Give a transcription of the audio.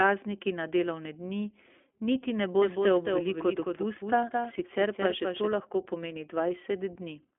prazniki na delovne dni, niti ne boste ob veliko dopusta, sicer pa že to lahko pomeni dvajset dni.